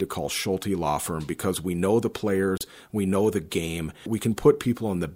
to call Schulte Law Firm because we know the players, we know the game. We can put people in the